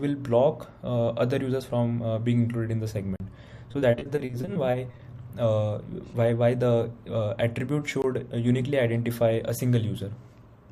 will block uh, other users from uh, being included in the segment so that is the reason why uh, why why the uh, attribute should uniquely identify a single user